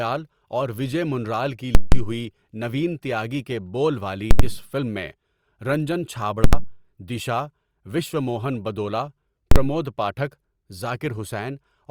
اور وجے منرال کی لکھی ہوئی، نوین تیاگی کے بول والی اس فلم میں رنجن چھابرا، دیشا، وشوا موہن بدولا، پرمود پاٹھک، ذاکر حسین